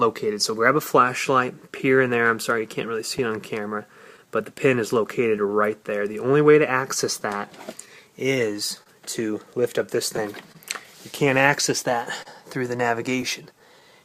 located. So grab a flashlight, peer in there. I'm sorry, you can't really see it on camera, but the pin is located right there. The only way to access that is to lift up this thing. You can't access that through the navigation.